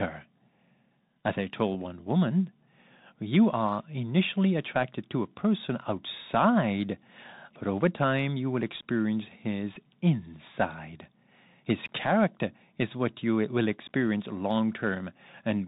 As I told one woman, you are initially attracted to a person outside, but over time you will experience his inside. His character is what you will experience long term and